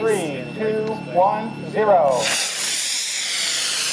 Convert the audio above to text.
2, 1, 0.